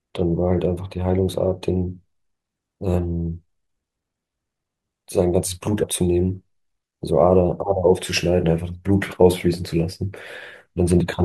dann war halt einfach die Heilungsart, den, ähm, sein ganzes Blut abzunehmen. so Ader, Ader aufzuschneiden und einfach das Blut rausfließen zu lassen. Und dann sind die kranken